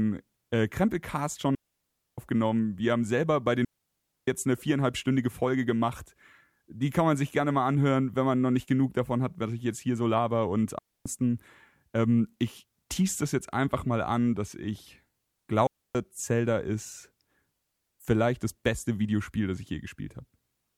äh, Krempelcast schon aufgenommen. Wir haben selber bei den jetzt eine viereinhalbstündige Folge gemacht. Die kann man sich gerne mal anhören, wenn man noch nicht genug davon hat, was ich jetzt hier so laber. Und ansonsten, ähm, ich tease das jetzt einfach mal an, dass ich glaube, Zelda ist vielleicht das beste Videospiel, das ich je gespielt habe.